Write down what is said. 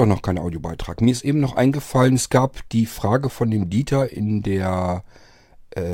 doch noch kein Audiobeitrag. Mir ist eben noch eingefallen, es gab die Frage von dem Dieter in der,